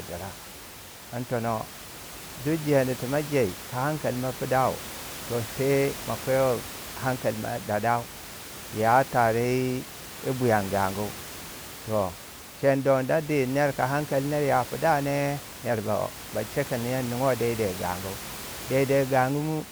don tona duk jendi tu ma jei. ka hankali mo pidau, toh sai ma kweiwi ya toh kendor na din ner ka hankali ner ya pida ne, ner ba- ba ce kun yo ninguei dede gangu. Dede gan gamu